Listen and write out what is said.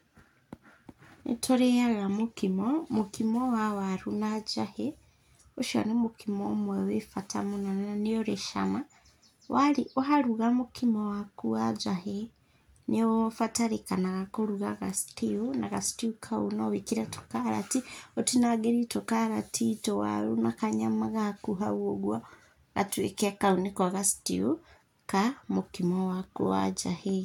nĩ tũrĩaga mũkimo, mũkimo wa waru na njahĩ. Ũcio nĩ mũkimo ũmwe wĩ bata mũno na nĩ ũrĩ cama. Waruga mũkimo waku wa njahĩ, nĩ ũbatarĩkanaga kũruga ga stew na ga stew kau no wĩkĩre tũkarati, ũtinangĩri tũkarati, tũwaru, na kanyama hau ũguo, gatuĩke kau nĩko ga stew ka mũkimo waku wa njahĩ.